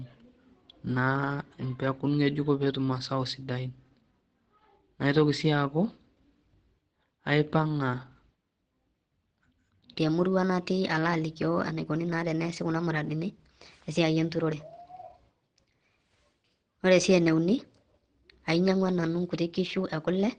naa mpekun ngejuko pee etum masao sidain. naitoki sii aaku aipanga temurua natii alo aliki enikoni naa teneasi kuna muradini esiai enturore. ore sii eneuni ainyangua nanu nkuti kishu enkule